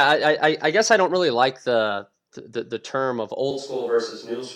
I, I, I guess I don't really like the the, the term of old school versus new